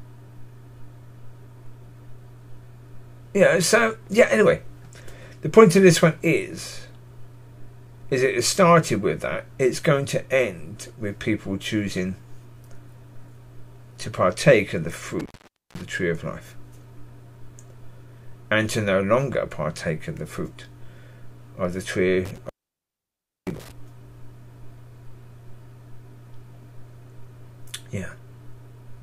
you know, so yeah, anyway. The point of this one is is it started with that, it's going to end with people choosing to partake of the fruit the tree of life and to no longer partake of the fruit of the tree Yeah.